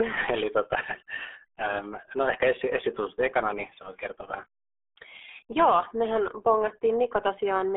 Eli tota, äm, no ehkä Essi, Essi tutustui ekana, niin sä voit kertoa vähän. Joo, mehän bongattiin Niko tosiaan